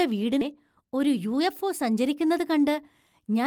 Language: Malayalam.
വീടിനു ഒരു യു. എഫ്. ഒ സഞ്ചരിക്കുന്നത് കണ്ട് ഞാൻ